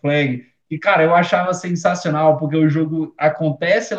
Flag. E, cara, eu achava sensacional, porque o jogo acontece lá